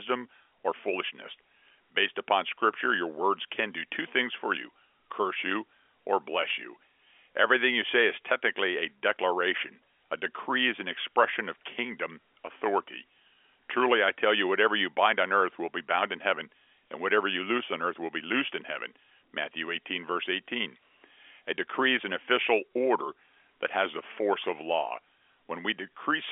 wisdom or foolishness. Based upon Scripture, your words can do two things for you curse you or bless you. Everything you say is technically a declaration. A decree is an expression of kingdom authority. Truly, I tell you, whatever you bind on earth will be bound in heaven, and whatever you loose on earth will be loosed in heaven. Matthew 18, verse 18. A decree is an official order that has the force of law. When we decree